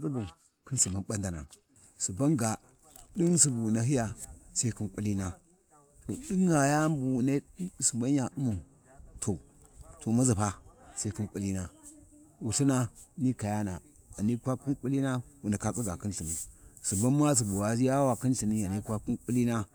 tsiga khin subau, mɓandana, Subanga ɗin subu wu nahyiya Sai khin kulina, to ɗingha yani bu wu nei Suban ya U’mma to to maʒipa Sai khin ƙulina, Wulthina ni kayana, ghana lawa idin ƙulina, Wulthina ni kayana, ghana lawa khin ƙulina, wu ndaka tsiga khin lthinu, Subanma subu wa yawa khin Lthini, ghani kwa di kuchina,